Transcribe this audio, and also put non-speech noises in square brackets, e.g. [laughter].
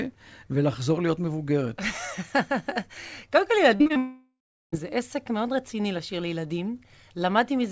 ולחזור להיות מבוגרת? [laughs] קודם כל, ילדים הם זה עסק מאוד רציני לשיר לילדים. למדתי מזה